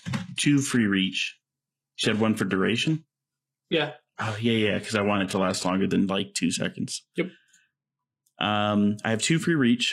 two free reach. You said one for duration? Yeah. Oh, yeah, yeah, because I want it to last longer than like two seconds. Yep. Um, I have two free reach.